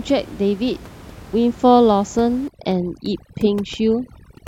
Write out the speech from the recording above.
Jack David Wilfed Lawson and Yip Pin Xiu